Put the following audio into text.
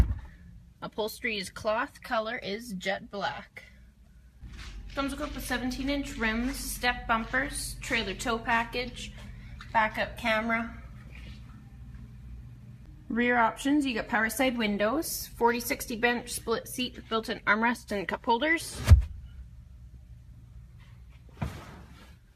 Upholstery is cloth, color is jet black. Comes equipped with 17 inch rims, step bumpers, trailer tow package, backup camera, Rear options, you got power side windows, 40-60 bench, split seat with built-in armrest and cup holders.